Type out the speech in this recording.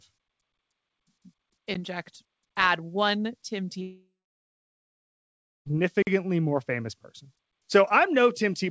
Inject add one Tim Tebow. significantly more famous person. So I'm no Tim